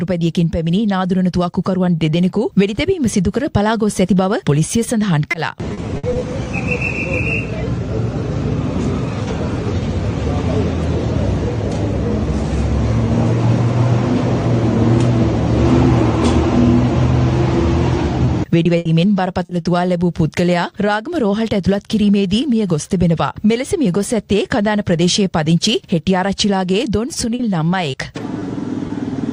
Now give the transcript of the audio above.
යතුරුපැදියකින් පැමිණි නාදුරන තුවක්කුකරුවන් දෙදෙනෙකු වෙඩිතැබීම සිදුකර පලාගොස් ඇති බව පොලිසිය සඳහන් කළා. වෙඩිවැදීමෙන් බරපතල තුවා ලැබූ පුද්ගලයා රාගම රෝහල්ට ඇතුළත් කිරීමේදී මිය ගොස් තිබෙනවා. මෙලෙස මිය ගොස් ඇත්තේ කදාන ප්‍රදේශයේ පදිංචි හෙටියාරච්චිලාගේ දොන් සුනිල් නම් අයෙක්.